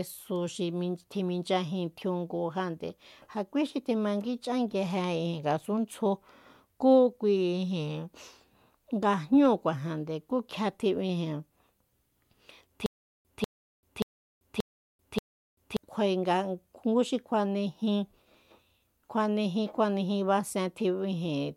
xi tjiminchyajin tjiungu jande ja kui xi tjimanguich'a nguije ngasúntsju kú kui ijin nga jñúu kuajande kú kjia tji ijin tji kjuae nga ngúxi kjuane jin kjuane jin kjuanejin basen tjib ijin